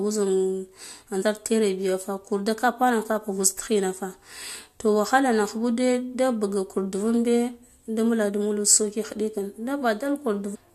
gwuza man sar tere siya fe kur da ka kwanaka gwuza tighina ta toh wahalana khuɓude da buga kur duva imbe mbuladu soki khiɗik kine da bidalkune ndura